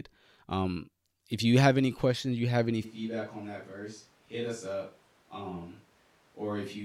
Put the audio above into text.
Um, if you have any questions, you have any feedback on that verse, hit us up. Um, or if